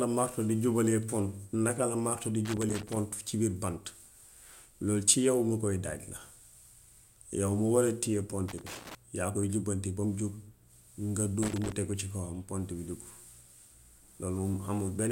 la martu di jubalee pontu naka la martu di jubalee pontu ci biit bant. Loolu ci yaw mi. koy daaj la. Yaw mi war a tiye pontu bi, yaa koy jubbanti bam jub, nga dóor mu tegu ci kawam pont bi duggu. Loolu moom amut